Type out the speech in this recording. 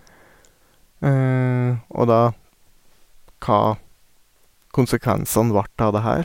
Og da hva konsekvensene vart av det her.